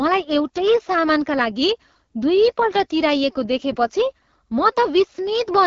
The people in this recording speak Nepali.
मलाई एउटै सामानका लागि दुईपल्ट तिराइएको देखेपछि म त विस्मित